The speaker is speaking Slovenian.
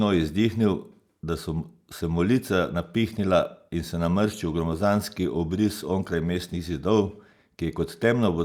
izdihnil, da so se mu lica napihnila, in se namrščil v gromozanski obris onkraj mestnih zidov, ki je kot temno